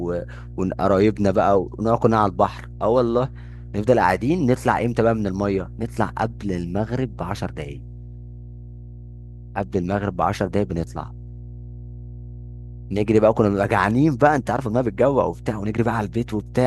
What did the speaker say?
و- وقرايبنا بقى ونقعد كنا على البحر اه والله نفضل قاعدين نطلع امتى بقى من الميه نطلع قبل المغرب ب 10 دقايق قبل المغرب ب 10 دقايق بنطلع نجري بقى كنا بنبقى جعانين بقى انت عارف الميه بتجوع وبتاع ونجري بقى على البيت وبتاع